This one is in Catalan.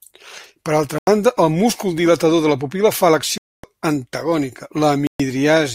Per altra banda, el múscul dilatador de la pupil·la fa l'acció antagònica, la midriasi.